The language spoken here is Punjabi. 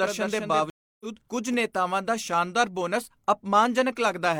ਪ੍ਰਦਰਸ਼ਨ ਦੇ ਬਾਵਜੂਦ ਕੁੱਝ ਨੇਤਾਵਾਂ ਦਾ ਸ਼ਾਨਦਾਰ ਬੋਨਸ ਅਪਮਾਨਜਨਕ ਲੱਗਦਾ